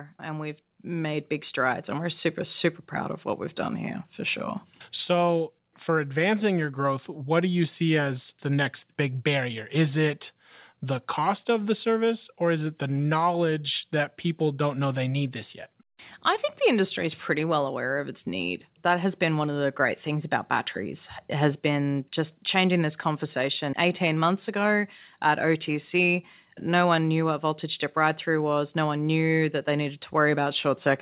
And we've made big strides and we're super, super proud of what we've done here for sure. So, for advancing your growth, what do you see as the next big barrier? Is it the cost of the service or is it the knowledge that people don't know they need this yet? I think the industry is pretty well aware of its need. That has been one of the great things about batteries it has been just changing this conversation 18 months ago at OTC no one knew what voltage dip ride through was. No one knew that they needed to worry about short circuit